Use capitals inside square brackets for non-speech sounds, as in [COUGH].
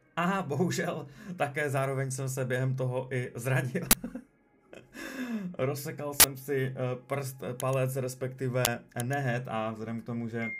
a bohužel také zároveň jsem se během toho i zradil. [LAUGHS] Rozsekal jsem si eh, prst, palec, respektive nehet a vzhledem k tomu, že